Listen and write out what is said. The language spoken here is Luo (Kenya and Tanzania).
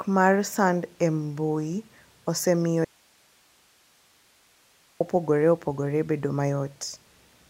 mar sand e mbui osemiyo opogore opogore bedo mayot,